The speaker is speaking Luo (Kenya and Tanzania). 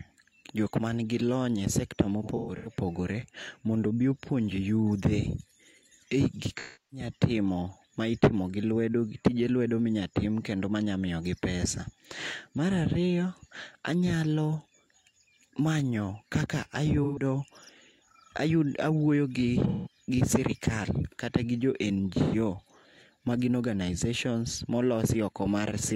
Jok ma nigi lony e sekta mopogore opogore mondo obi opuonj yudhe ei gik timo ma itimo gi lwedo gi tije lwedo minyatim kendo manya miyo gi pesa. Mar ariyo, anyalo manyo kaka ayudo, awuoyo gi sirkal kata gi jo NGO ma gin organisations molosi oko mar